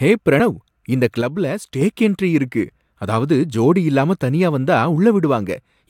ஹே ப்ரணவ்! இந்த கிளப்ல stag entry இருக்கு, அதாவது ஜோடி இல்லாம தனியா வந்தா உள்ள விடுவாங்க,